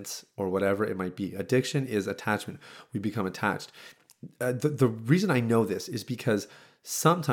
or whatever it might be. Addiction is attachment. We become attached. Uh, the, the reason I know this is because sometimes